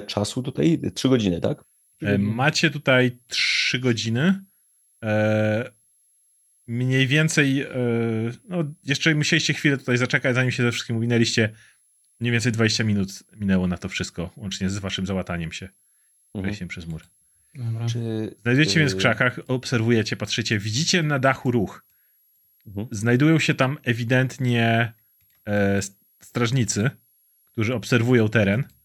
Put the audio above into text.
czasu tutaj? Trzy godziny, tak? E, macie tutaj trzy godziny. E, mniej więcej, no jeszcze musieliście chwilę tutaj zaczekać, zanim się ze wszystkim uwinęliście. Mniej więcej 20 minut minęło na to wszystko, łącznie z waszym załataniem się mhm. przez mur. Czy, Znajdziecie więc w y- krzakach, obserwujecie, patrzycie, widzicie na dachu ruch. Mhm. Znajdują się tam ewidentnie e, strażnicy, którzy obserwują teren.